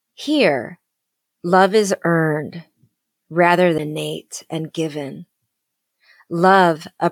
Here, love is earned rather innate and given. Love a